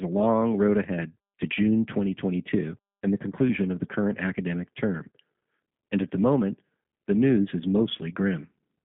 a long road ahead to June 2022 and the conclusion of the current academic term. And at the moment, the news is mostly grim.